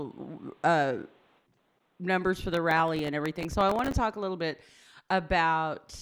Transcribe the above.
uh numbers for the rally and everything. So I want to talk a little bit about